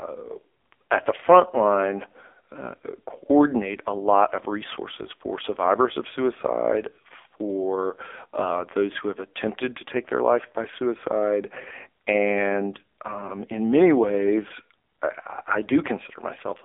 at the front line, coordinate a lot of resources for survivors of suicide, for uh, those who have attempted to take their life by suicide. And um, in many ways, I, I do consider myself a